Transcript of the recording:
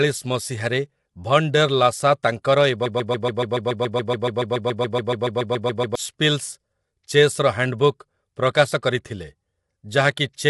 ମସିହାରେ von der Lasa ତାଙ୍କର ଏବଂ ସ୍କାଚସ୍ପିଲ୍‌ସ, ଚେସ୍‌ର ହାଣ୍ଡବୁକ୍, ପ୍ରକାଶ କରିଥିଲେ, ଯାହାକି